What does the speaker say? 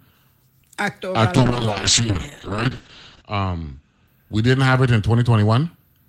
October, October last, last year, year, right? Um, we didn't have it in 2021,